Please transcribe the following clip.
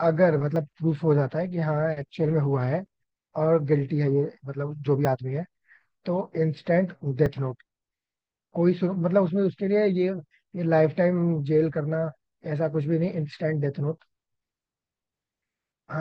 अगर मतलब प्रूफ हो जाता है कि हाँ एक्चुअल में हुआ है और गिल्टी है ये मतलब जो भी आदमी है तो इंस्टेंट डेथ कोई सुन मतलब उसमें उसके लिए ये ये लाइफ टाइम जेल करना ऐसा कुछ भी नहीं इंस्टेंट डेथ नोट हाँ